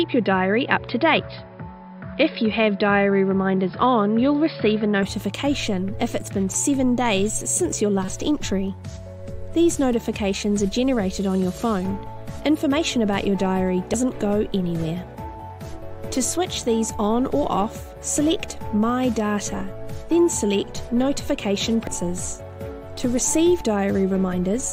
your diary up to date. If you have diary reminders on, you'll receive a notification if it's been seven days since your last entry. These notifications are generated on your phone. Information about your diary doesn't go anywhere. To switch these on or off, select My Data, then select Notification Preferences. To receive diary reminders,